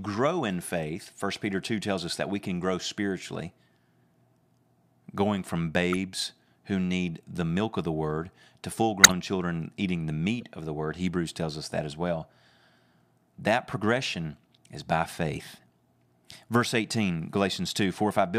grow in faith, 1 Peter 2 tells us that we can grow spiritually, going from babes who need the milk of the word to full grown children eating the meat of the word. Hebrews tells us that as well. That progression is by faith. Verse 18, Galatians 2 For if I build